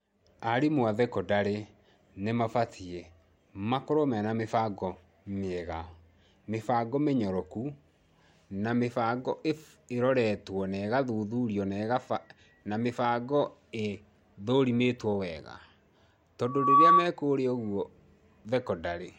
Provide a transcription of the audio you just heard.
Arimũ a thekondarĩ nĩ mabatiĩ makorwo mena mĩbango mĩega, mĩbango mĩnyoroku, na mĩbango ĩroretwo na ĩgathuthurio, na ĩgabangwo na mĩbango ĩthũrimĩtwo wega. Tondũ rĩrĩa me kũrĩa ũguo thekondarĩ